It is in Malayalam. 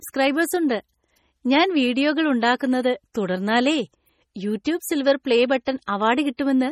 സബ്സ്ക്രൈബേഴ്സ് ഉണ്ട് . ഞാൻ വീഡിയോകൾ ഉണ്ടാക്കുന്നത് തുടർന്നാലേ "YouTube silver play button" award കിട്ടുമെന്ന്